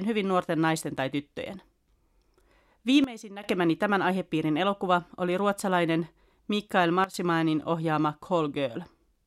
hyvin nuorten naisten tai tyttöjen. Viimeisin näkemäni tämän aihepiirin elokuva oli ruotsalainen Mikael Marsimainin ohjaama Call Girl.